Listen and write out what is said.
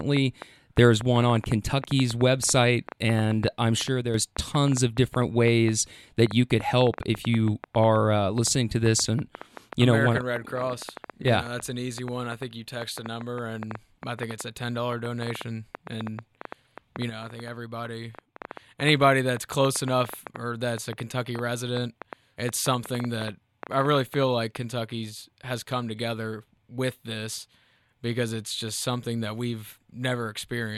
there's one on Kentucky's website, and I'm sure there's tons of different ways that you could help if you are uh, listening to this. And you know, American Red Cross. Yeah, you know, that's an easy one. I think you text a number, and I think it's a ten dollar donation, and you know, I think everybody, anybody that's close enough or that's a Kentucky resident, it's something that I really feel like Kentucky's has come together with this because it's just something that we've never experienced